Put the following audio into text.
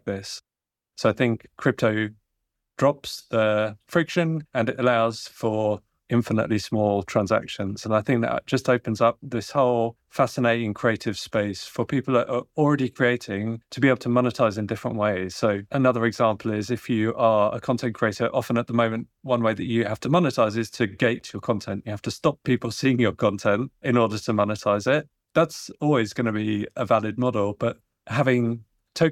this. So I think crypto drops the friction and it allows for infinitely small transactions. And I think that just opens up this whole fascinating creative space for people that are already creating to be able to monetize in different ways. So, another example is if you are a content creator, often at the moment, one way that you have to monetize is to gate your content. You have to stop people seeing your content in order to monetize it. That's always going to be a valid model, but having